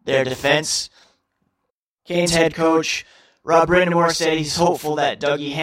their defense, Canes' head coach Rod Brind'Amour said he's hopeful that Dougie